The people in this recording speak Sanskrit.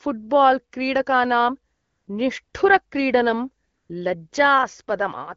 फ़ुट्बाल्क्रीडकानाम् निष्ठुरक्रीडनं लज्जास्पदमात्रम्